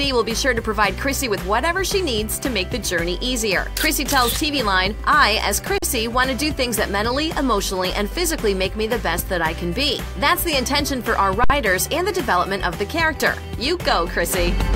will be sure to provide Chrissy with whatever she needs to make the journey easier. Chrissy tells TV Line, I, as Chrissy, want to do things that mentally, emotionally, and physically make me the best that I can be. That's the intention for our writers and the development of of the character. You go, Chrissy!